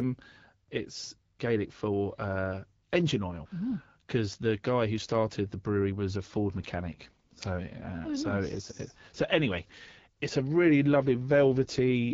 um, it's Gaelic for uh, engine oil because mm-hmm. mm the guy who started the brewery was a Ford mechanic. So, uh, oh, so nice. it's it, uh, so anyway. It's a really lovely velvety.